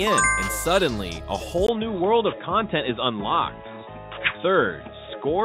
and suddenly, a whole new world of content is unlocked. Third, score